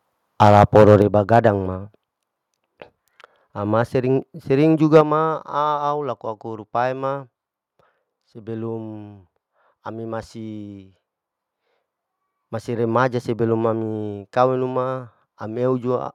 ala porere bagadang ma, ama sering sering juga ma a au laku laku rupae ma sebelum ami masi masi remaja sebelum ami kawinu ma ameu jua